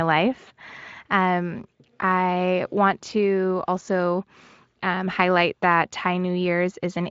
life. Um, I want to also um, highlight that Thai New Year's is in